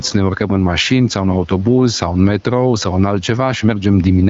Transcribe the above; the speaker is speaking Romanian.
ne urcăm în mașini sau în autobuz sau în metrou sau în altceva și mergem